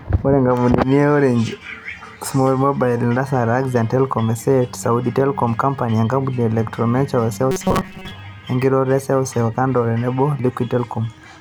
Ore nkampunini naa Orange, Snail Mobile, Etisalat, Axian, Telkom SA, Saudi Telecom Company, enkampuni e Electromecha e seusew, enkiroroto e seusew e Kandu otenebo Liguid Telcom.